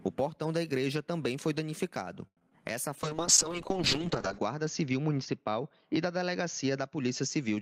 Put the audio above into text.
O portão da igreja também foi danificado. Essa foi uma ação em conjunta da Guarda Civil Municipal e da Delegacia da Polícia Civil